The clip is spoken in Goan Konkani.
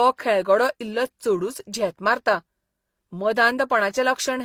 खेळगडो इल्लो चडूच झेत मारता, मदांधपणाचें लक्षण